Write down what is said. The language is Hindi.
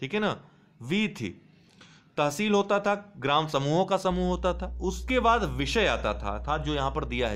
ठीक है ना वीथी तहसील होता था ग्राम समूहों का समूह होता था उसके बाद विषय आता था था जो यहाँ पर दिया है